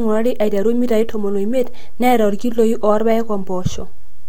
kingurari aiteru imitai tomon oimiet, neeta irkiloi loorpaek ompoosho.